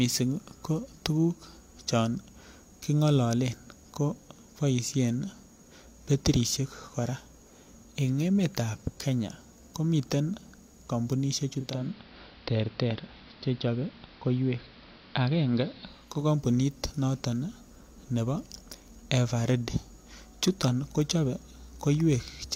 missing ko tukuk chon kingololen koboishen batirishek Koraa. En emetab Kenya komiten kompunishek chuton terter che chobe koiwek agenge ko kompunit noton Nii nebo Ever ready chuton kochobe koiwek